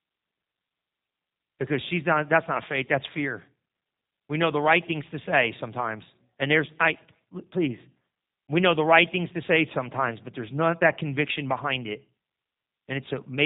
because she's not, that's not faith, that's fear. We know the right things to say sometimes. And there's, I, please, we know the right things to say sometimes, but there's not that conviction behind it. And it's a, maybe